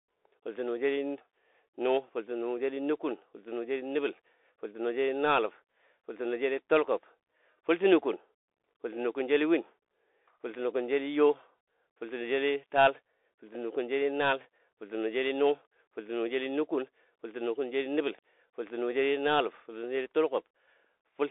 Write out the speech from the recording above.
fultənu jeli nu, fultə nu jeli nukun, fultənu jeli nəbəl, fultənu jeli naa ləb, fultə nu jəli tulkub, fultə nukun, fultə nukun jeli win, fultə nukun jeli yo, fultə nu jeli taa, fultə nukun jeli naal, fultə nu jeli nu, fultə nu jeli nukun, fultə nukun jeli nəbəl, fultə nu jeli naləb, fultə nu jeli naaləb, fultənu jeli tulkub. fultu